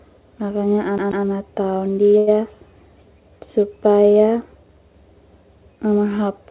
Makanya ana tao ndia supaya ana hapu